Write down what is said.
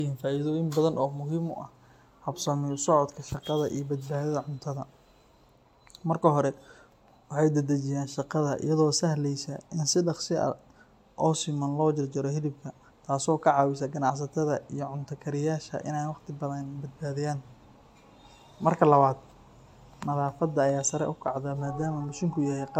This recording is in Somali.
leeyihiin faa’iidooyin badan oo muhiim u ah habsami u socodka shaqada iyo badbaadada cuntada. Marka hore, waxay dedejiyaan shaqada iyadoo sahleysa in si dhaqso ah oo siman loo jaro hilibka, taasoo ka caawisa ganacsatada iyo cunto kariyayaasha inay waqti badan badbaadiyaan. Marka labaad, nadaafadda ayaa sare u kacda maadaama mashiinku yahay